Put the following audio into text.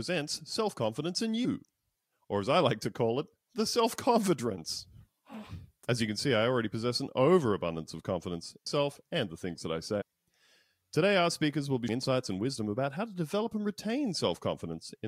Presents Self Confidence in You, or as I like to call it, the Self Confidence. As you can see, I already possess an overabundance of confidence myself and the things that I say. Today, our speakers will be insights and wisdom about how to develop and retain self confidence in